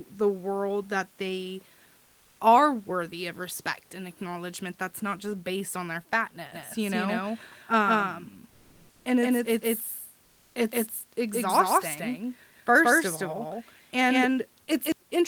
the world that they are worthy of respect and acknowledgement that's not just based on their fatness you know um and it's it's it's exhausting first of all and it's